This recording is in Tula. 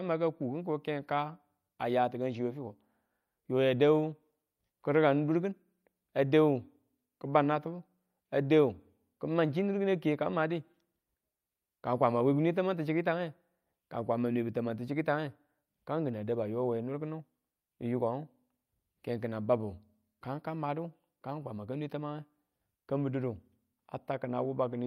maka kuu kin ko ke ka a ya tikanchiwe fiko, yong a dau ki rikang durki̱ a dau ki bau natibu a dau ki man chi nir kina ke ka madi ka kwama we kinwe tamang tichitange ka kwama nwebu tamag tichikitang, kang kina dau a yo we nir kinu yikong ke kina babu kaan ka madu kaangu kwama ka nwe tamange kambir dudu a tau kina wuba